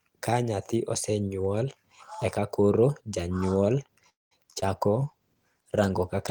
ka nyathi osenyuol e ka koro janyuol chako rango kaka